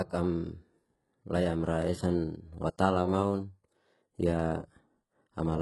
amtakam layam raesan watalamaun ya